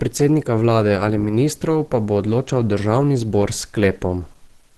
predsednika vlade ali ministrov pa bo odločal državni zbor s sklepom.